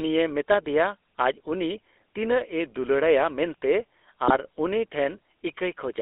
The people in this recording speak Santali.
ᱩᱱᱤᱭ ᱢᱮᱛᱟᱫᱮᱭᱟ ᱟᱡ ᱩᱱᱤ ᱛᱤᱱᱟᱹᱜ ᱮ ᱫᱩᱞᱟᱹᱲᱟᱭᱟ ᱢᱮᱱᱛᱮ ᱟᱨ ᱩᱱᱤ ᱴᱷᱮᱱ ᱤᱠᱟᱹᱭ ᱠᱷᱚᱡᱟ